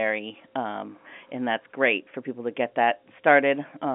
um, and that's great for people to get that started uh,